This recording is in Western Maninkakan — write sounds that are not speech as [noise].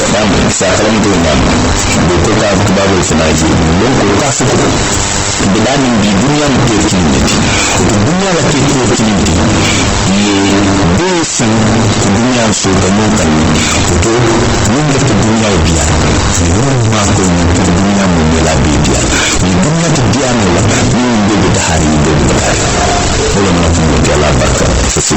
I ye a moyi, i se a kalamuta wo ňaama [unintelligible] tubaaboolu fanaŋ si ňiŋ loŋ ko, ka a fo ko. nbe daamiŋ bii duniyaa mu teeri kiliŋ ne ti. Woto duniyaa la kee teeri kiliŋ ti, i ye, bee ye soŋ ko duniyaa soota ňoŋ kaŋ ne. Woto niŋ nlafita duniyaa ye diiyaa. nŋa ňoŋ maakoyi noo puru duniyaa muumeelaa bee ye diiyaa. Mee duniyaa te diiyaa noo la niŋ ňiŋ doolu be dahaariŋ, ňiŋ doolu be bataariŋ, wo lemu nna kumoo ti. Ali a baraka fo sila